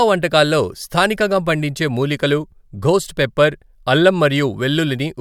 వంటకాల్లో స్థానికంగా పండించే మూలికలు, ఘోస్ట్ పెప్పర్, అల్లం మరియు వెల్లుల్లిని